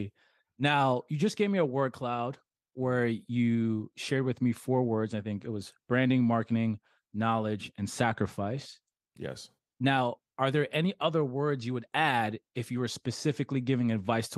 now you just gave me a word cloud where you shared with me four words i think it was branding marketing knowledge and sacrifice yes now are there any other words you would add if you were specifically giving advice to